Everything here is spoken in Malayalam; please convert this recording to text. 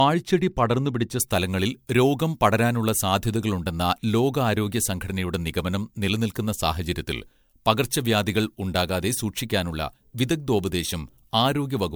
പാഴ്ച്ചെടി പടർന്നു പിടിച്ച സ്ഥലങ്ങളിൽ രോഗം പടരാനുള്ള സാധ്യതകളുണ്ടെന്ന ലോകാരോഗ്യ സംഘടനയുടെ നിഗമനം നിലനിൽക്കുന്ന സാഹചര്യത്തിൽ പകർച്ചവ്യാധികൾ ഉണ്ടാകാതെ സൂക്ഷിക്കാനുള്ള വിദഗ്ദ്ധോപദേശം ആരോഗ്യ